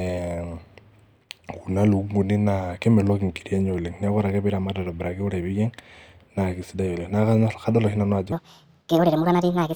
eh kuna lukunguni naa kemelok inkiri enye oleng niaku ore ake piramat aitobiraki naa kisidai oleng naa kanyorr kadol oshi nanu ajo ki ore temurua natii naa kisi